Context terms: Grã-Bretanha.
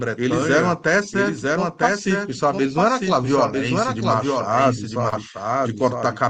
Grã-Bretanha, eles eram até certo ponto pacíficos, sabe? Eles não eram aquela violência de machado, sabe? De cortar a